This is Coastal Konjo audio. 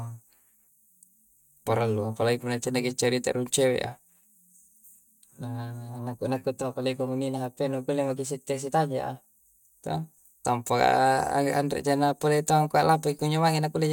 parallu. Apalagi punna cinnaki accarita rurung cewe'a, na nakku-nakku taua. Apalagi kamunnina hapea nu kulle maki sitte sitanja'a, tanpa anre'ja na pole taua angkua lampaki kunjo mange na kunni